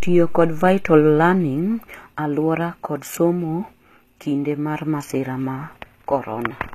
tiyo kod vital learning aluora kod somo kinde mar masira ma korona